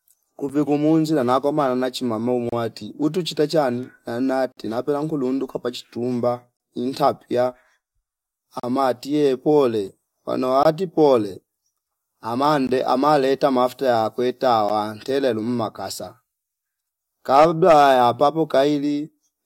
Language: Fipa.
kuvi kumunjila nakoma unachi mamo umwati utu chita chani enati napela nkulundu kapachi tumba ntapiya ama tiye pole pano wati pole amande ama leta mafuta yakwe tawa tela lum makasa kabla ya papo kaili